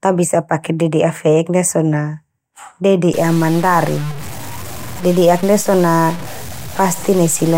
ta bisa pake dede'a fe'ek ndia so na dede'a Mandarin. Dedea'k ndia so na pasti nai sila